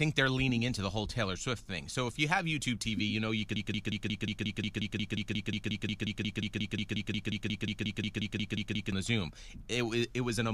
think they're leaning into the whole Taylor Swift thing. So if you have YouTube TV, you know you could the Zoom. It it was an